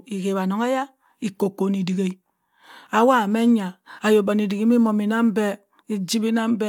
oyawa onnon keyer kokoni odik-a awowar man ya ayok banni emi emomi onanng bẹ a jiwi onnon bẹ